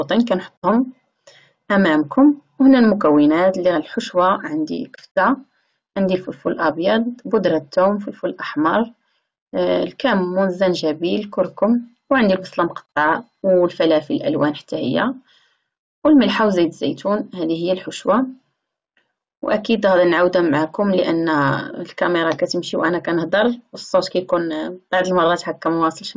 مضبوطين كنحطهم امامكم وهنا المكونات اللي الحشوه عندي كفته عندي الفلفل الابيض بودره ثوم فلفل احمر آه، الكمون الزنجبيل الكركم وعندي البصله مقطعه والفلافل الالوان حتى هي والملحه وزيت الزيتون هذه هي الحشوه واكيد غادي نعاودها معكم لان الكاميرا كتمشي وانا كنهضر والصوت كيكون بعض المرات هكا ما واصلش